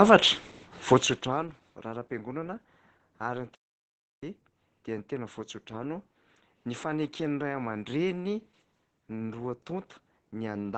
lafatra: voatsodrano raha ara-piangonana ary ny dia ny tena voatsodrano, ny faneken'ny ray aman-dreny ny roa tonta, ny